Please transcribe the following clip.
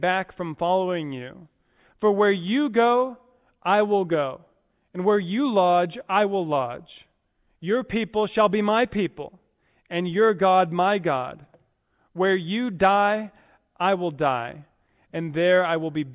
back from following you. For where you go, I will go, and where you lodge, I will lodge. Your people shall be my people, and your God my God. Where you die, I will die, and there I will be